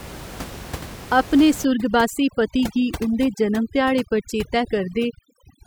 अपने सुर्गबासी पति गी उं'दे जनम ध्याड़े पर चेतै करदे